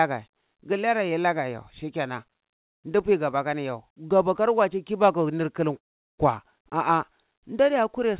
lagya, gi layar ya? Yi lagya yo shikenan di pue ga bakaniyo. Gabakar wachi kibaku nir khin kwa a a dadaye kure